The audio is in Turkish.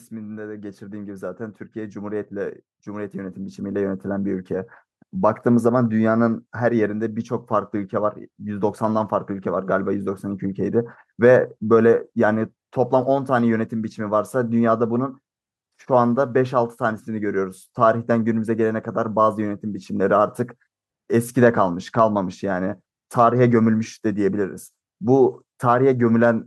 isminde de geçirdiğim gibi zaten Türkiye Cumhuriyet'le Cumhuriyet yönetim biçimiyle yönetilen bir ülke. Baktığımız zaman dünyanın her yerinde birçok farklı ülke var. 190'dan farklı ülke var. Galiba 192 ülkeydi. Ve böyle yani toplam 10 tane yönetim biçimi varsa dünyada bunun şu anda 5-6 tanesini görüyoruz. Tarihten günümüze gelene kadar bazı yönetim biçimleri artık eskide kalmış, kalmamış yani. Tarihe gömülmüş de diyebiliriz. Bu tarihe gömülen